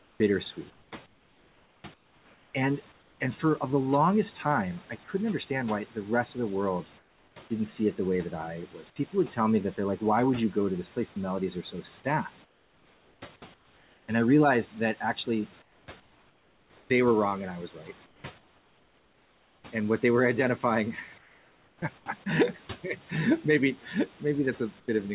bittersweet. And and for the longest time, I couldn't understand why the rest of the world didn't see it the way that I was. People would tell me that they're like, why would you go to this place? The melodies are so sad. And I realized that actually they were wrong and I was right and what they were identifying maybe maybe that's a bit of an